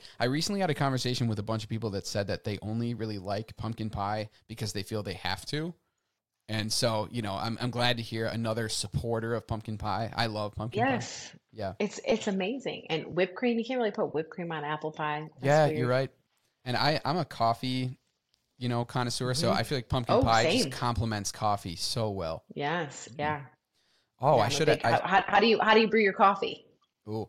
I recently had a conversation with a bunch of people that said that they only really like pumpkin pie because they feel they have to. And so, you know, I'm, I'm glad to hear another supporter of pumpkin pie. I love pumpkin yes. pie. Yes. Yeah. It's it's amazing. And whipped cream, you can't really put whipped cream on apple pie. That's yeah, weird. you're right. And I, I'm a coffee, you know, connoisseur. Mm-hmm. So I feel like pumpkin oh, pie same. just complements coffee so well. Yes. Mm-hmm. Yeah. Oh, I should have. How, how do you how do you brew your coffee? Oh,